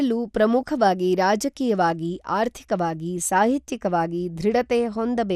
ಪ್ರಮುಖವಾಗಿ ರಾಜಕೀಯವಾಗಿ ಆರ್ಥಿಕವಾಗಿ ಸಾಹಿತ್ಯಿಕವಾಗಿ ಧೃಡತೆ ಹೊಂದಬೇಕು.